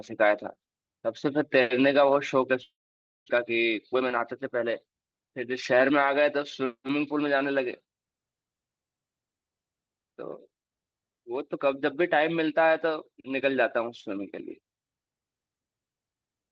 सिखाया था तब से फिर तैरने का बहुत शौक है का कि कुएं में नहाते थे पहले फिर जब शहर में आ गए तो स्विमिंग पूल में जाने लगे तो वो तो कब जब भी टाइम मिलता है तो निकल जाता हूँ स्विमिंग के लिए